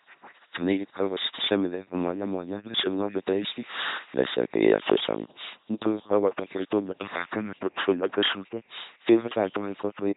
nĩ igĩkoragwo iri cia mĩthemba mwanya mwanya. Nacio ng'ombe ta ici rirĩa ciakĩgĩa tũcaũ nĩ tũgĩkoragwo tũkĩri tũmbe tũthaka na tũmbe ta tũtũ nĩ tubataraga tũgagĩkorwo tũgĩikara